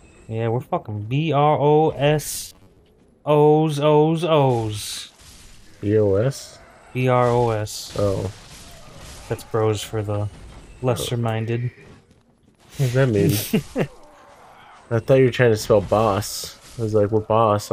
Yeah, we're fucking B-R-O-S O's, O's, O's. E-O-S? E-R-O-S. Oh. That's bros for the lesser-minded. What does that mean? I thought you were trying to spell boss. I was like, we're boss.